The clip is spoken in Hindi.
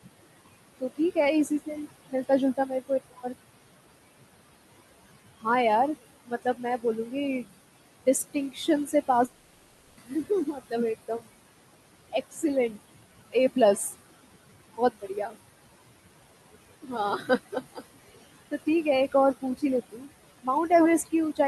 तो ठीक है इसी से मिलता जुलता मेरे को एक और हाँ यार मतलब मैं बोलूंगी डिस्टिंक्शन से पास मतलब एकदम एक्सीलेंट ए प्लस बहुत बढ़िया हाँ तो ठीक है एक और पूछ ही लेती हूँ माउंट एवरेस्ट की ऊंचाई कितनी